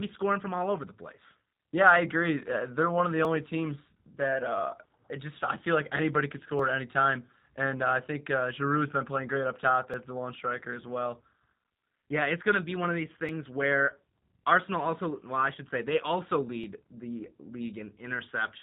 be scoring from all over the place. Yeah, I agree. Uh, they're one of the only teams that uh, it just I feel like anybody could score at any time, and uh, I think uh, Giroud's been playing great up top as the lone striker as well. Yeah, it's going to be one of these things where Arsenal also, well, I should say, they also lead the league in interceptions